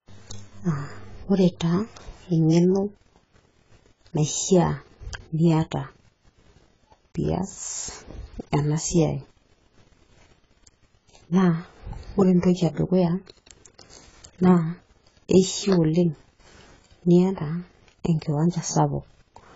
ore taa eng'eno naishia niata piiyas ena siai naa ore entoki e dukuya naa eishia oleng niata enkiwanja sapuk